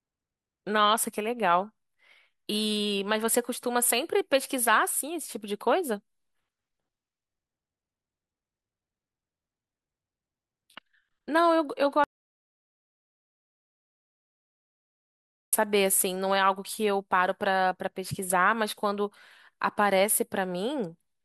Nossa, que legal. E, mas você costuma sempre pesquisar assim esse tipo de coisa? Não, eu, eu gosto saber assim. Não é algo que eu paro pra para pesquisar, mas quando aparece pra mim,